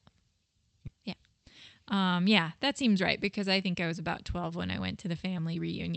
Yeah. Um, yeah, that seems right because I think I was about 12 when I went to the family reunion